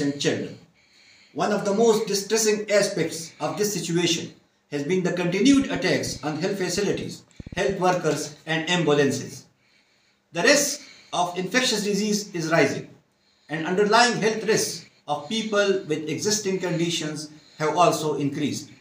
children. One of the most distressing aspects of this situation has been the continued attacks on health facilities health workers and ambulances. The risk of infectious disease is rising and underlying health risks of people with existing conditions have also increased.